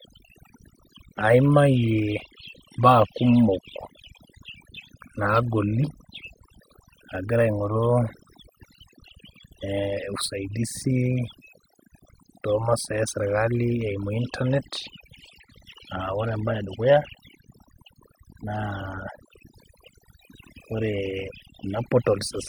Aimayie mbaa kumok naagoli agira aing'oru u saidizi too masaa esirkali eimu internet. Aa ore embaye dukuya naa ore kuna portals e